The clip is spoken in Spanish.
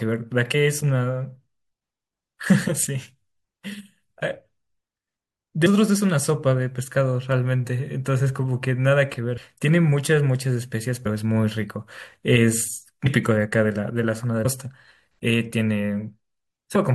ver. De Aquí es una. Sí. Eh, De nosotros es una sopa de pescado realmente, entonces como que nada que ver. Tiene muchas, muchas especias, pero es muy rico. Es típico de acá, de la, de la zona de costa. Eh, tiene, se puede